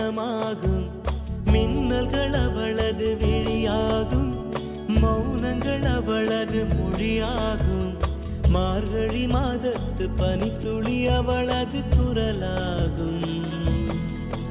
மனமாகும் மின்னல்கள் அவளது விழியாகும் மௌனங்கள் அவளது மொழியாகும் மார்கழி மாதத்து பனித்துளி அவளது குரலாகும்